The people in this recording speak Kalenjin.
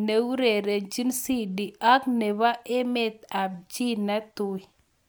neurerenjin Sidi ak nebo emet ab chi netui.